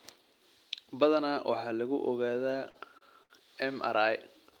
Badanaa waxaa lagu ogaadaa MRI.